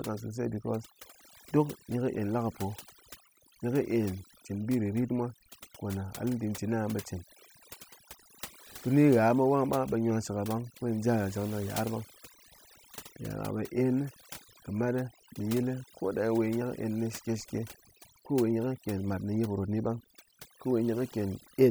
ghán sosey because duk nyi kɨ en lapo, nyikɨ en chɨn bi ritrit mwa komɨ a lɨté chin a'a ɓe chin, kɨni gha met wang ɓang ɓe nwang shɨk ghá ɓang kɨné ja ghá je kɨné yit'ar ɓang mpiɗáɗaka ɓe en, mat, yil koɗa we nyi kɨ en nyi shɨké shɨké, kowe nyikɨ ken mát nyi po rot ni ɓang, kowe nyikɨ ken en